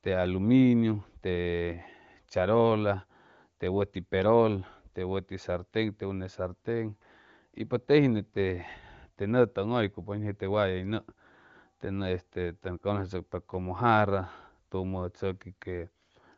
Te aluminiu te charola te wʉti perolte wʉti sarten te une sarten y pues teji nete te nʉʉ tʉŋhʉycuy pʉñʉji te wayay nʉʉ te nʉʉ este tʉn cʉnʉsechʉcpa como jarra tumʉ tzʉqui que